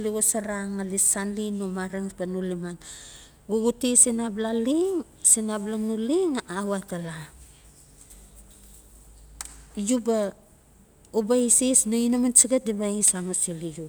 xosora ngali sanli no mareng pan no liman xuxute sin abala leng sin abala no leng awe atala uba, uba eses no inaman chax di ba es amusili u,